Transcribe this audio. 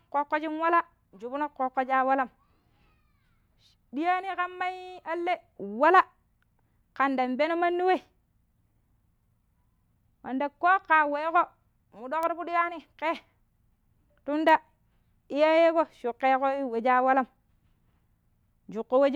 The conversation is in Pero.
ƙoƙƙo shi wala nshubno̱ ƙoƙƙo shi a walam. Diya̱a̱mi ƙamma alle wala ƙen ndan peno̱ we, wanda ko ka weeƙo muɗoƙ ti fuɗi ywaani ƙe, tunda iya yeeƙo shukkeeƙo we shi a walam shi ƙan we shi